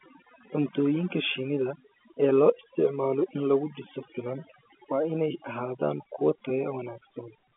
Cuntooyinka shinnida ee loo isticmaalo in lagu dhiso finan waa inay ahaadaan kuwo tayo wanaagsan leh.